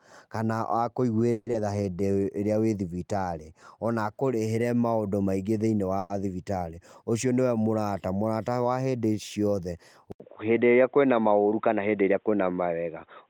kana akũigũĩra tha hĩndĩ ĩria wĩ thibitarĩ, o na akũrĩhĩre maũndũ maingĩ thĩinĩ wa thibitarĩ. Ũcio nĩ we mũrata, mũrata wa hĩndĩ ciothe. Hindĩ ĩrĩa kwĩna maũru kana hĩndĩ ĩrĩa kwĩna mawega, ũcio nĩ we